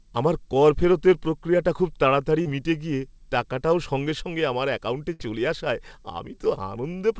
আমার কর ফেরতের প্রক্রিয়াটা খুব তাড়াতাড়ি মিটে গিয়ে টাকাটাও সঙ্গে সঙ্গে আমার অ্যাকাউন্টে চলে আসায় আমি তো আনন্দে